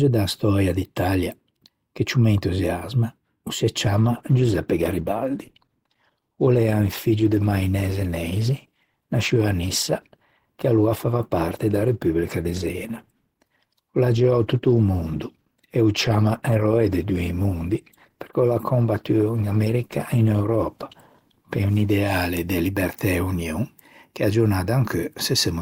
da stöia d'Italia che ciù m'entusiasma o se ciamma Giuseppe Garibaldi. O l'ea un figgio de mainæ zeneixi nasciuo à Nissa che aloa a fava parte da Repubrica de Zena. O l'à giou tutto o mondo e ô ciamman eröe de doî mondi perché o l'à combattuo in America e in Euröpa pe un ideale de libertæ e union che a-a giornâ d'ancheu se semmo